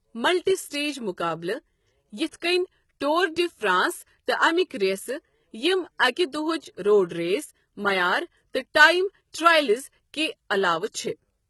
Multi stage مُقابلہٕ یِتھ کٔنۍ ٹور ڈی فرانس تہٕ اَمیِکۍ ریسہٕ، ییٚمۍ اَکہِ دۄہٕچ روڈ ریس، معیار تہٕ ٹائم ٹرائلز کہِ علاوٕ چھِ۔۔